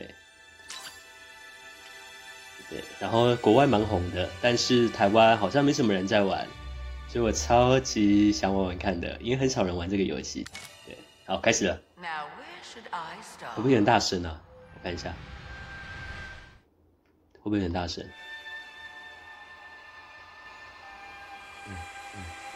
对。然后国外蛮红的，但是台湾好像没什么人在玩。所以我超级想玩玩看的，因为很少人玩这个游戏。对，好，开始了。会不会很大声呢？我看一下，会不会很大声？嗯